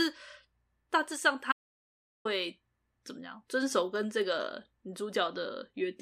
是大致上他会怎么样遵守跟这个女主角的约